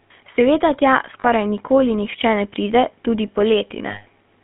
Seveda tja skoraj nikoli nihče ne pride, tudi poleti